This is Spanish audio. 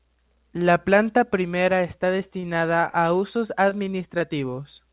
La planta primera está destinada a usos administrativos.